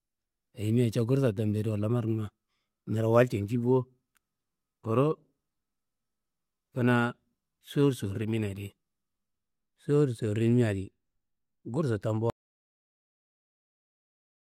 ayimea ca gursa tambuyediwa lamarnumma niro walcu njibo. Kuru kanaa sowur sowuriminayedi, sowur sowurmiadi, gursu tambua